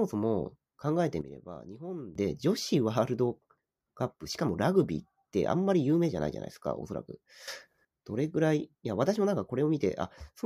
もそも考えてみれば、日本で女子ワールドカップ、しかもラグビーってあんまり有名じゃないじゃないですか、おそらく。どれぐらい、いや、私もなんかこれを見て、あ、そ